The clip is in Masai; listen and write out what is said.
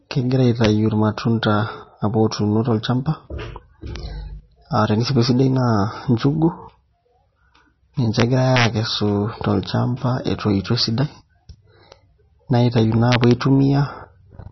kengirae aitayu irmatunda apa ootuno tolchamba aah tenisipu esidai naa inchugu ninche egirae aikesu tolchamba etoito esidai nitayu naa apuo aitumia